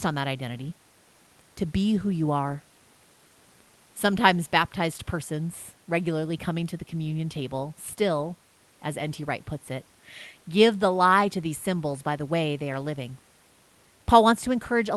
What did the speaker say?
on that identity, to be who you are. Sometimes baptized persons, regularly coming to the communion table, still, as N.T. Wright puts it, give the lie to these symbols by the way they are living. Paul wants to encourage